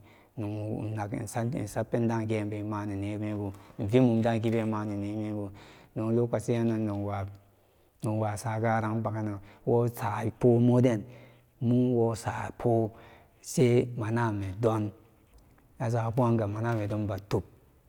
nog santme fatgeben mane nemembu ivimumda gibéé mani membu noglokaci yan nogwa nogwa sagaran baganan wosa póóre moden mumwosapóó sai mana nedon an maname batub